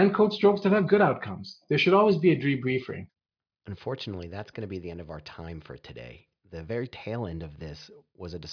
and code strokes that have good outcomes. There should always be a debriefing. Unfortunately, that's going to be the end of our time for today. The very tail end of this was a